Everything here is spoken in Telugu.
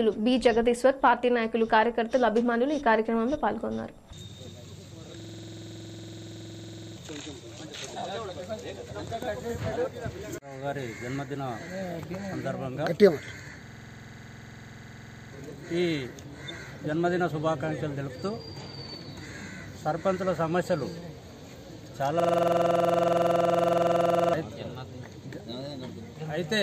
బి జగదీశ్వర్ పార్టీ నాయకులు కార్యకర్తలు అభిమానులు ఈ కార్యక్రమంలో పాల్గొన్నారు గారి జన్మదిన సందర్భంగా ఈ జన్మదిన శుభాకాంక్షలు తెలుపుతూ సర్పంచుల సమస్యలు చాలా అయితే